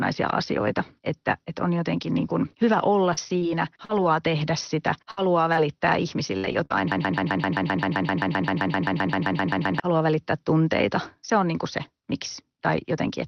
olennaisia asioita, että, että on jotenkin niin kuin hyvä olla siinä, haluaa tehdä sitä, haluaa välittää ihmisille jotain haluaa välittää tunteita. Se on niin kuin se, miksi tai jotenkin,